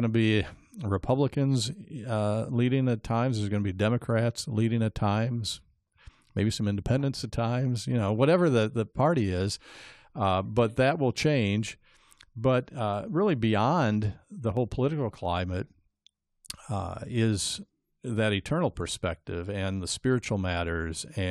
to be Republicans uh, leading at times. There's going to be Democrats leading at times, maybe some independents at times, you know, whatever the, the party is. Uh, but that will change. But uh, really, beyond the whole political climate uh, is that eternal perspective and the spiritual matters